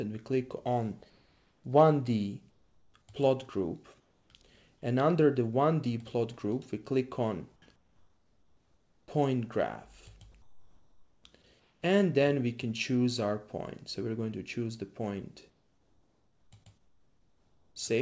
and we click on 1D plot group and under the 1D plot group, we click on point graph. And then we can choose our point. So we're going to choose the point